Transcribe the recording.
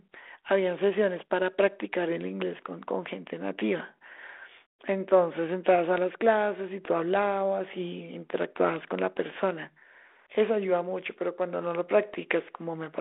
habían sesiones para practicar el inglés con, con gente nativa. Entonces entrabas a las clases y tú hablabas y interactuabas con la persona. Eso ayuda mucho, pero cuando no lo practicas, como me